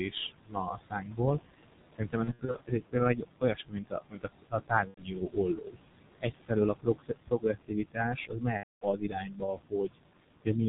ma a szánkból, Szerintem ennek például, ez egy, például egy olyasmi, mint a, mint a, a tágan nyíló olló. Egyfelől a progresszivitás az mehet az irányba, hogy, hogy a